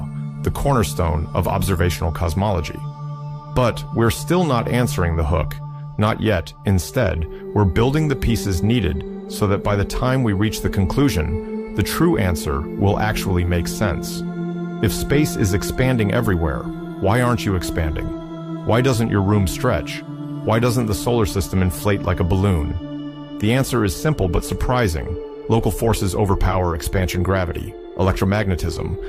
the cornerstone of observational cosmology. But we're still not answering the hook. Not yet. Instead, we're building the pieces needed so that by the time we reach the conclusion, the true answer will actually make sense. If space is expanding everywhere, why aren't you expanding? Why doesn't your room stretch? Why doesn't the solar system inflate like a balloon? The answer is simple but surprising. Local forces overpower expansion gravity, electromagnetism,